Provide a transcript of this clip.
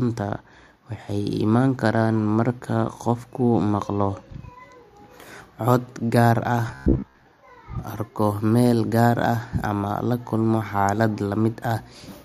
excenter maxaay imaan karaan marka qofku maqlo. Arko mel gaar ama lakulmo xalaad lamiit ah